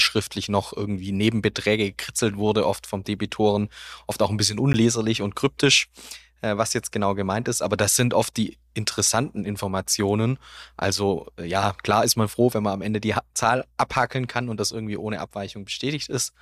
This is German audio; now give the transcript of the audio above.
handschriftlich noch irgendwie Nebenbeträge gekritzelt wurde, oft vom Debitoren, oft auch ein bisschen unleserlich und kryptisch. Äh, was jetzt genau gemeint ist, aber das sind oft die interessanten Informationen. Also äh, ja, klar ist man froh, wenn man am Ende die Zahl abhackeln kann und das irgendwie ohne Abweichung bestätigt ist.